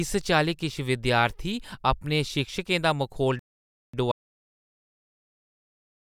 चाल्ली किश विद्यार्थी अपने शिक्षकें दा मखौल